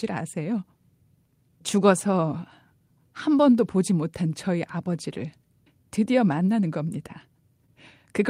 아세요? 죽어서 한 번도 보지 못한 저희 아버지를 드디어 만나는 겁니다. 그걸